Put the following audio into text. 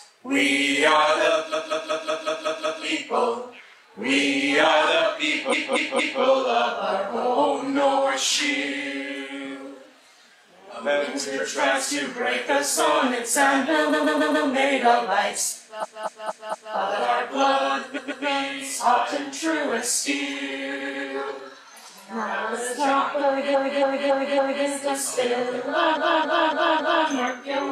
We are the people, we are the people of our own Northshield. A that tries to break us on its anvil made of ice, but our blood veins, hot and true as steel. Now the chalkboard against just still a white